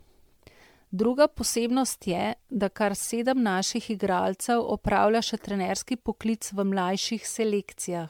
Druga posebnost je, da kar sedem naših igralcev opravlja še trenerski poklic v mlajših selekcijah.